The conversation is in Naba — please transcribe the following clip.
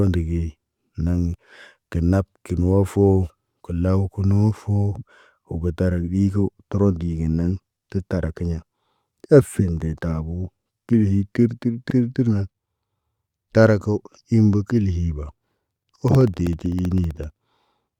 ronde ge. Naŋge, kə nab ki moofo, kulaw kə nuufo, wo bataral ɓi ko, tərot gi gi naŋg, tə tarakiɲa. Eefen de tabo, tihi ki tir tir tir nag. Tara ko imbo kil hi ba. Oho de te inida.